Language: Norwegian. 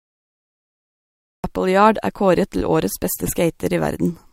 Appleyard er kåret til årets beste skater i verden.